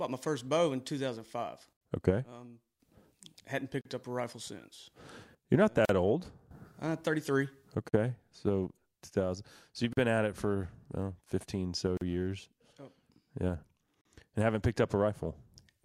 bought my first bow in 2005. Okay. Um, hadn't picked up a rifle since. You're not that old. i uh, 33. Okay. So 2000. So you've been at it for 15 so years. Oh. Yeah. And haven't picked up a rifle.